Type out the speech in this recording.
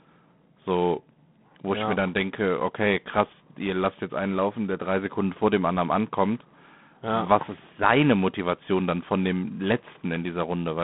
So, wo ja. ich mir dann denke, okay, krass, ihr lasst jetzt einen laufen, der drei Sekunden vor dem anderen ankommt ja. Was ist seine Motivation dann von dem Letzten in dieser Runde,